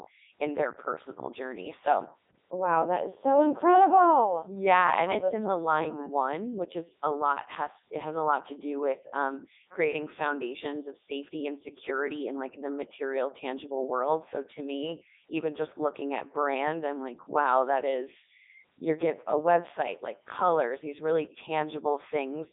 in their personal journey. So, Wow, that is so incredible. Yeah, and it's in the line so 1, which is a lot has it has a lot to do with um creating foundations of safety and security in like the material tangible world. So to me, even just looking at brand, I'm like, wow, that is you give a website like colors, these really tangible things